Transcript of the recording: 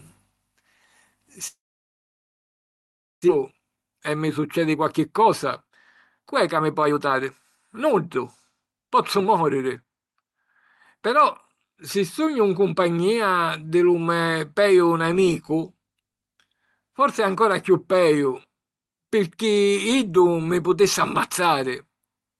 e mi succedi qualchi cosa, cu' è ca mi po aiutari? Nuddu. Pozzu mòriri... Però si sugnu 'n cumpagnìa di lu me peju nemicu, forsi è ancora chiù peju pirchì iddu mi putissi ammazzari.